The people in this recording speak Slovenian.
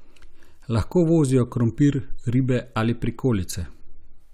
Lahko vozijo krompir, ribe ali prikolice.